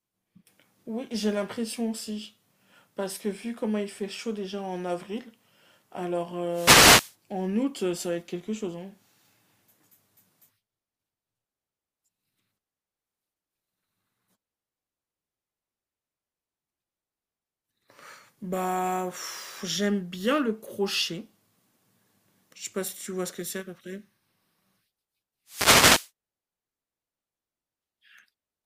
Oui, j'ai l'impression aussi. Parce que vu comment il fait chaud déjà en avril, alors euh, en août, ça va être quelque chose. hein. Bah, pff, j'aime bien le crochet. Je sais pas si tu vois ce que c'est à peu près.